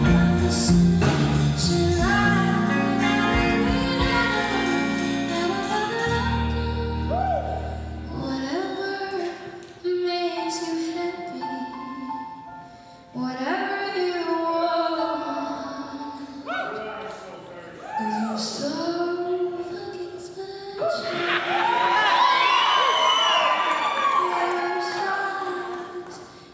orar